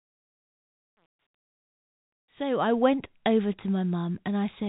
to get embarrassed. So I went over to my mum and I said,